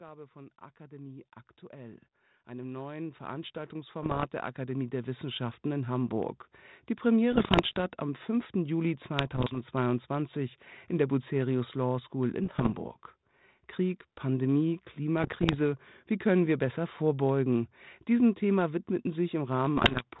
von Akademie Aktuell, einem neuen Veranstaltungsformat der Akademie der Wissenschaften in Hamburg. Die Premiere fand statt am 5. Juli 2022 in der Bucerius Law School in Hamburg. Krieg, Pandemie, Klimakrise, wie können wir besser vorbeugen? Diesem Thema widmeten sich im Rahmen einer